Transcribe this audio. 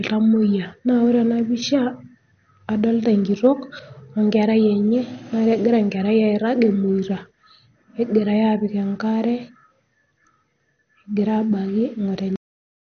iltamiyia ore ena pishia adolita enkitok wenkerai enye naa kegira enkerai airag emoita negirai aapik enkare egirra abaiki ngotonye